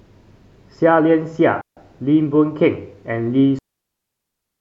Seah Liang Seah Lim Boon Keng and Lim